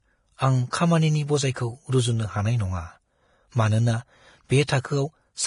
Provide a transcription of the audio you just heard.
आं खामानिनि बजायखौ रुजुननो हानाय नङा, मानोना बे थाखोआव